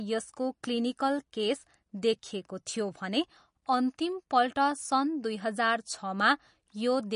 यसको clinical case देखिएको थियो भने अन्तिमपल्ट सन् दुई हजार छमा यो